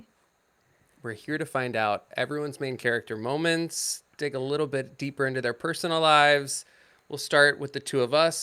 We're here to find out everyone's main character moments, dig a little bit deeper into their personal lives. We'll start with the two of us.